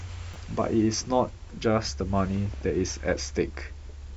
but it is not just the money that is at stake